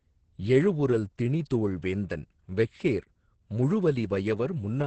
எழுவுறல் திணிதோள் வேந்தன் வெஃறேர் முழுவலி வயவர் முன்னா